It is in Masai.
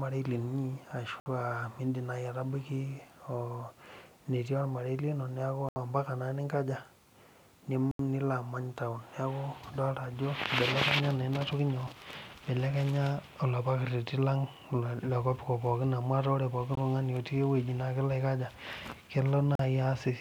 ormarei linyi ashua miindim naaji atabaiki enii ormarei lino neeku ompaka naa ninkaja nilo amany taon neeku idolita ajo eibelekenye naa ina toki nyoo eibelekenye olapa kereti lang lekopkop pookin amu etaa ore pookin tung'ani otii ewueji naa kelo aas